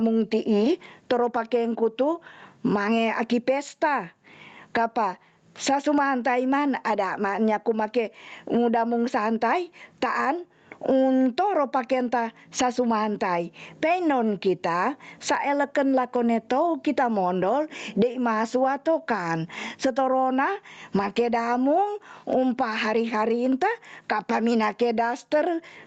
damung ti'i toro paken ku tu mange aki pesta, kapa sasumaan tai man ada ma nyaku make u damung santai taan un toro pakenta sasumantai. peindon kita, sa elekan lakone tou kita mondol dei masua tokan. seterona make damung um pahari hari inta kapa minake daster